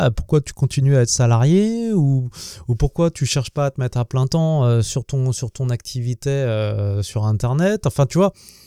pourquoi tu continues à être salarié ou, ou pourquoi tu cherches pas à te mettre à plein temps euh, sur, ton, sur ton activité sur Internet. Enfin, tu vois.